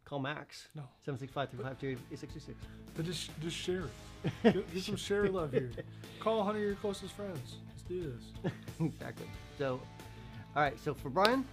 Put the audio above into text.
Call Max. No. 765-352-8626. But just, just share it. Get, get some share love here. Call 100 of your closest friends. Let's do this. exactly. So, all right. So for Brian.